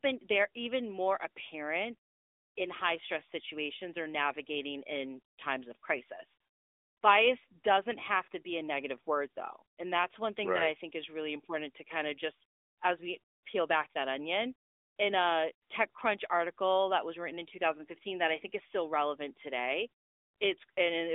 they're even more apparent in high stress situations or navigating in times of crisis. Bias doesn't have to be a negative word, though. And that's one thing right. that I think is really important to kind of just as we peel back that onion. In a TechCrunch article that was written in 2015 that I think is still relevant today, it's and it